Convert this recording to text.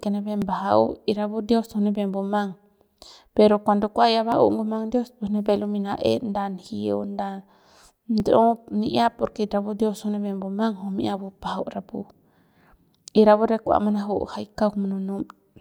que nipep mbajau y rapu dios juy nipep mbumang pero ya kua ba'u ngumang dios pues nipep lumey na'en nda njiu nda ndtsup mia porque rapu dios juy nipep mbumang juy mi'ia bupajau rapu y rapu re kauk munuju nunu jay kauk mununum